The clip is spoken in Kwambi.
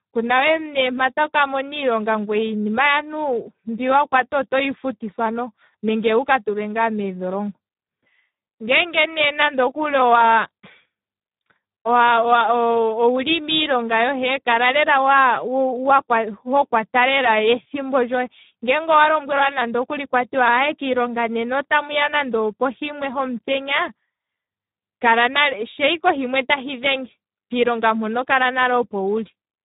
Kuna ne we mpa toka mona iilonga, ngweye iinima yaantu mbyoka wa kwata otoyi futithwa noho nenge wu ka tulwe ngaa meedholongo, ngeenge ne nande okuli owa- owa- owooo owuli miilonga yohe, kala lela hokwa hokwa ta lela ethimbo lyohe, ngele omwa lombwelwa kutya kiilonga nena otamuya nande opo himwe homutenya, kala nale, shiike ohimwe tahi dhenge, piilonga mpono kala nale opo wuli,